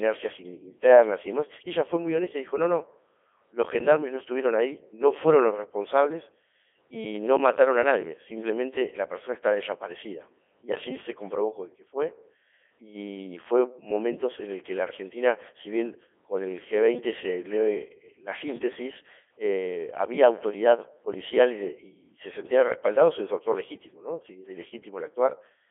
inercias internas y demás. Y ella fue muy honesta y dijo, no, no, los gendarmes no estuvieron ahí, no fueron los responsables y no mataron a nadie, simplemente la persona está desaparecida. Y así se comprobó que fue. Y fue momentos en el que la Argentina, si bien con el G20 se lee la síntesis, eh, había autoridad policial y, se sentían respaldados en su actor legítimo, ¿no? Si era ilegítimo el actuar,